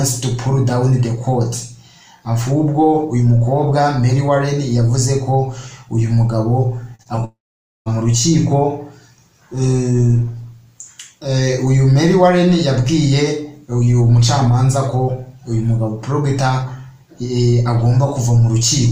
wants to pull down the court ahubwo uyu mukobwa Mary Warren yavuze ko uyu mugabo agomba mu rukiko eh, eh, uyu Mary Warren yabwiye uyu mucamanza ko uyu mugabo Progeta eh, agomba kuva mu rukiko